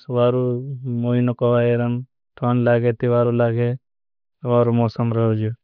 महीना। को आये रहें ठंड लागे तिवारू लागे वारू मौसम रहें।